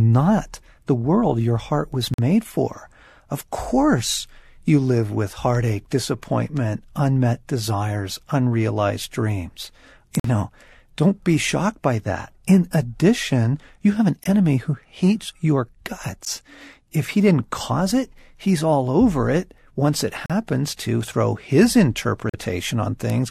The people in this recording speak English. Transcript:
not the world your heart was made for. Of course, you live with heartache, disappointment, unmet desires, unrealized dreams. You know, don't be shocked by that. In addition, you have an enemy who hates your guts. If he didn't cause it, he's all over it once it happens, to throw his interpretation on things